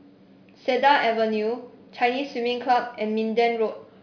Cedar Avenue Chinese Swimming Club and Minden Road